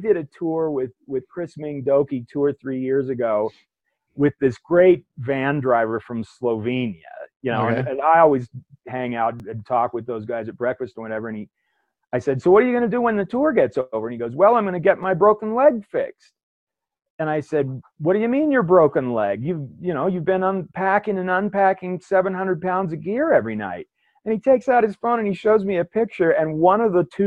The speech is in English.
did a tour with with Chris Minh Doky two or three years ago with this great van driver from Slovenia. You know, okay. and, and, I always hang out and talk with those guys at breakfast or whatever. And he, I said, so what are you going to do when the tour gets over? And he goes, well, I'm going to get my broken leg fixed. And I said, "What do you mean your broken leg? You you know you've been unpacking and unpacking 700 pounds of gear every night." And he takes out his phone and he shows me a picture, and one of the two